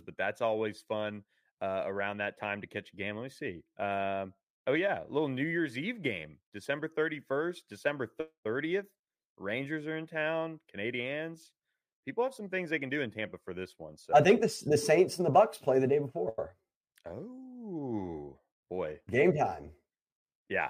but that's always fun uh, around that time to catch a game. Let me see. Um, oh yeah, little New Year's Eve game, December thirty first, December thirtieth. Rangers are in town. Canadiens. People have some things they can do in Tampa for this one. So I think the the Saints and the Bucs play the day before. Oh, Ooh, boy. Gametime. Yeah,